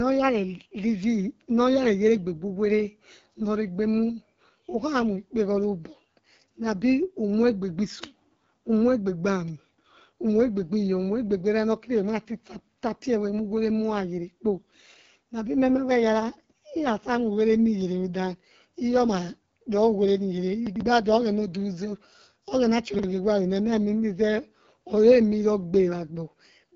Nor oyare livei noryare yaregbebu were nor egbemu ukhamoik peghoro obo nabi umoiebebiso uwengbe beghi umoi ege bi iyor umoigbebi erah nor kira emati ta fiowo uwerenuraye rekpo nabimemowo eyara irasa moi uwere niyereo than iyona rowenine igbatua oghenodu ogenachiorege yarona nare mie meze or remirogbe wagbor